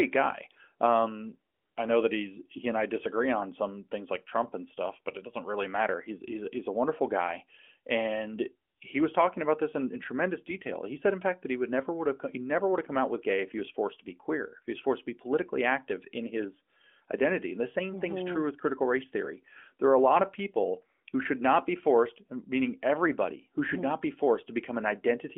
guy. Um, I know that he's he and I disagree on some things like Trump and stuff, but it doesn't really matter. He's he's, he's a wonderful guy, and he was talking about this in, in, tremendous detail. He said, in fact, that he would never would have he never would have come out with gay if he was forced to be queer, if he was forced to be politically active in his identity. And the same mm-hmm. thing's true with critical race theory. There are a lot of people who should not be forced, meaning everybody who should mm-hmm. not be forced to become an identity